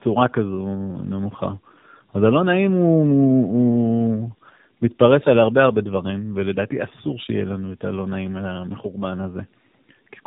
בצורה כזו נמוכה? אז הלא נעים הוא, הוא, הוא מתפרס על הרבה הרבה דברים, ולדעתי אסור שיהיה לנו את הלא נעים אה, המחורבן הזה. כי